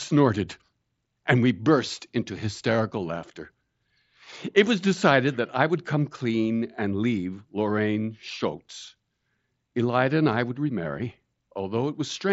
snorted, and we burst into hysterical laughter. It was decided that I would come clean and leave Lorraine Schatz Elida and I would remarry. Although it was